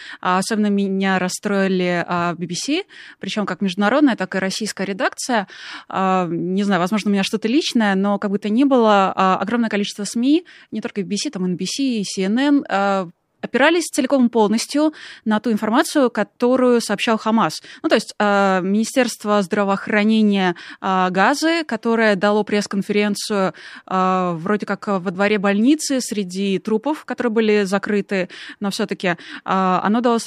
а особенно меня расстроили BBC, а, причем как международная, так и российская редакция. А, не знаю, возможно, у меня что-то личное, но как бы то ни было, огромное количество СМИ, не только BBC, там NBC, CNN, опирались целиком и полностью на ту информацию, которую сообщал Хамас. Ну, то есть э, Министерство здравоохранения э, Газы, которое дало пресс-конференцию э, вроде как во дворе больницы среди трупов, которые были закрыты, но все-таки э, оно дало